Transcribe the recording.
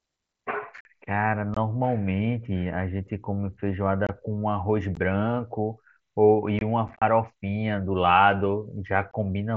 Cara, normalmente a gente come feijoada com um arroz branco ou, e uma farofinha do lado, já combina